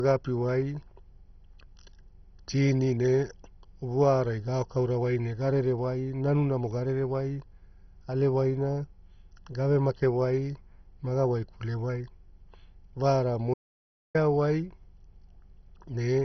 gapiwai, tini nea vuare gaokaura wai ne garere wai nanunamo garere wai.